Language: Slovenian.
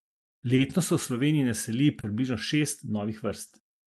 Letno se v Sloveniji naseli približno šest novih vrst.